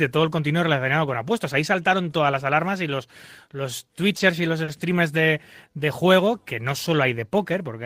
de todo el contenido relacionado con apuestas. Ahí saltaron todas las alarmas y los, los Twitchers y los streamers de, juego, que no solo hay de póker, porque